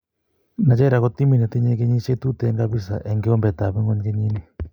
Nigeria ko timit netinye kenyisiek tuten kabisa en kikombet ab ngwny kenyinii